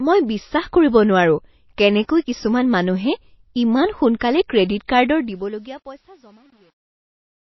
মই বিশ্বাস কৰিব নোৱাৰো কেনেকৈ কিছুমান মানুহে ইমান সোনকালে ক্ৰেডিট কাৰ্ডৰ দিবলগীয়া পইচা জমা দিয়ে।